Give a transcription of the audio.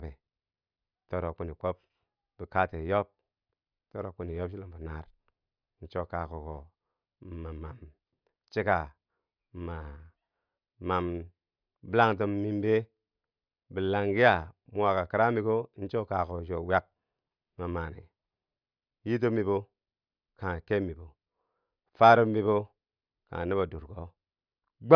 toro kwini kwob, bikate yob toro kwini yob chulombo naar cho kakukko ma mam chika ma mam bilangtum mimbe. bilang giya mwaka kirak miko cho kakukko chuwo wiyak ma mane, yitob mi bo kanghe kebmibo, farub mibo kanghe nubo durko